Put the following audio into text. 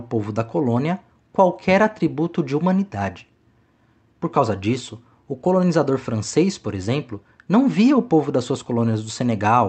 povo da colônia qualquer atributo de humanidade. Por causa disso, o colonizador francês, por exemplo, não via o povo das suas colônias do Senegal,